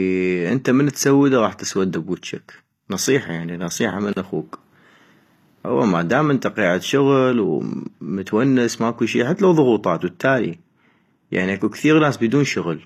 كوي انت من تسودا غاح تسود بوجك ، نصيحة يعني نصيحة من اخوك ، هو ما دام انت قيعد شغل ومتونس ماكو شي حتى لو ضغوطات واتالي ، يعني اكو كثيغ ناس بدون شغل